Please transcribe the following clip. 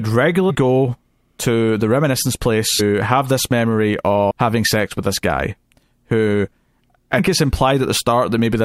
regularly go to the reminiscence place to have this memory of having sex with this guy who I think it's implied at the start that maybe